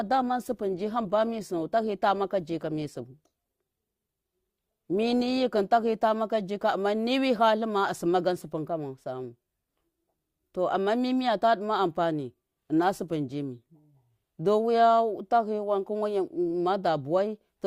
dama supun hamba misunau ta hitama kajikami subu miniyikun tahitama kajika amma niwi halun kama a summa gam supunkama samu tominiyikum miyata duma ampani ina supun jimi don wiya tahi mada buwai to